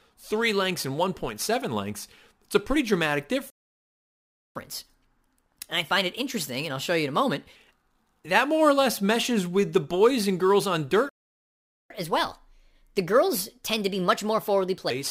3 lengths and 1.7 lengths. It's a pretty dramatic difference and I find it interesting, and I'll show you in a moment, that more or less meshes with the boys and girls on dirt as well. The girls tend to be much more forwardly placed,